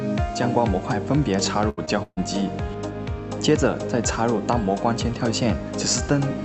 将光模块分别插入交换机。接着再插入单模光纤跳线，指示灯